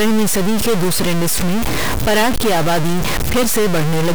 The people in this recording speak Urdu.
ویں صدی کے دوسرے نصف میں پراگ کی آبادی پھر سے بڑھنے